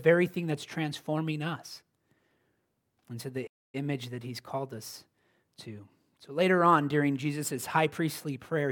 very thing that's transforming us into the image that he's called us to. So later on, during Jesus' high priestly prayer,